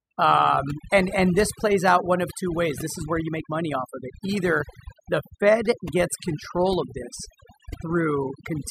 Um, and and this plays out one of two ways. This is where you make money off of it. Either the Fed gets control of this through